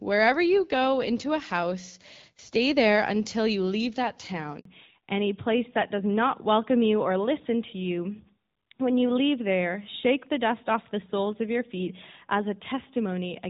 Wherever you go into a house, stay there until you leave that town. Any place that does not welcome you or listen to you, when you leave there, shake the dust off the soles of your feet as a testimony